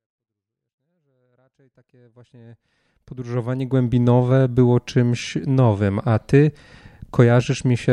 jak podróżujesz, nie? że raczej takie właśnie podróżowanie głębinowe było czymś nowym, a ty kojarzysz mi się